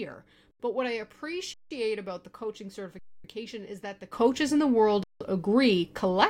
here. But what I appreciate about the coaching certification is that the coaches in the world agree collectively